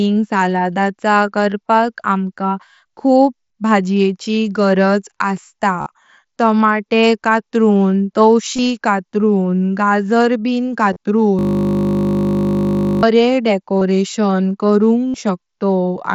सलाडाचे करपाक आमका खूप भाज्येची गरज अस्तां। टामाटे कातरून, तवशी कातरून, गाजर ब कातरून बरे डेकोरेशन करून शकतों